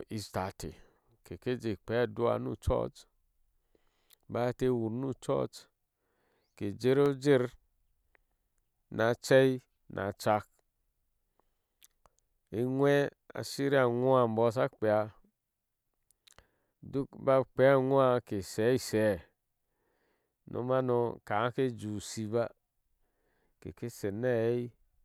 ista teh kekeh kpea adwua nu u church bayan eteh wur na church ke jer ajer na ache na achalk a ŋwɛi a shirya a gwa e booh sha kpeea duk ba kpeea əduwaa ke she ishee nom hano ke hake jejir ushi ba keke sher ni aheei